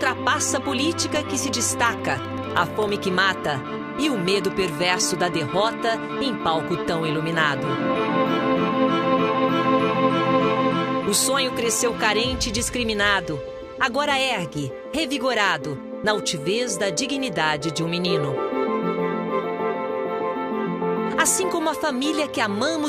ultrapassa a política que se destaca, a fome que mata e o medo perverso da derrota em palco tão iluminado. O sonho cresceu carente e discriminado, agora ergue, revigorado, na altivez da dignidade de um menino. Assim como a família que amamos